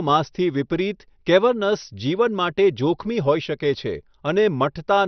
હેમેન્ગીયોમાસથી વિપરીત, કેવર્નસ જીવન માટે જોખમી હોઈ શકે છે અને મટતા